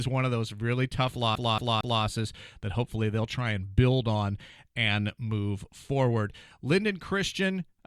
is one of those really tough losses that hopefully they'll try and build on and move forward. Lynden Christian